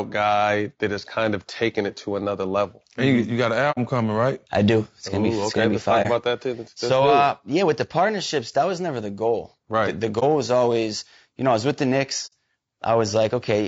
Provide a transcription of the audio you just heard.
guy that has kind of taken it to another level. And you, you got an album coming, right? I do. It's gonna be. It's okay. gonna be Let's fire. talk about that too. so uh, yeah, with the partnerships, that was never the goal. Right. The, the goal was always, you know, I was with the Knicks. I was like, okay,